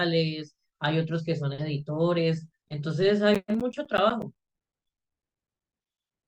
hay otros que son editores, entonces hay mucho trabajo.